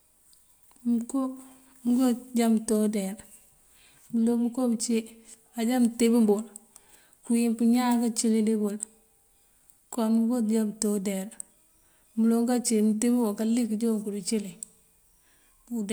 Mënko, mënko já mënte udeyar. Bëloŋ bëko cí ajá mëntíb bul këwín pëñáak cëli dí bulk on bëko já bëte udeyar. Mëloŋ kací mëntíb bul kalik doon këdë cëli,